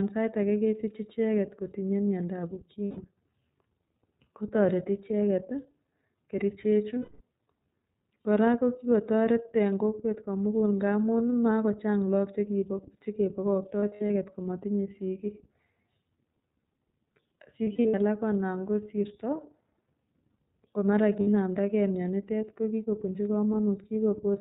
saet akee kesich icheket kotinye miondab ukimwi kotoreti icheket kerichechu, kora ko kikotoret en kokwet komukul ng'amun makochang look chekebokokto icheket komotinye sikiik, sikiik alak ko anan kosirto komara kinamndake mionitet, ko kikobunchi komonut, kikobos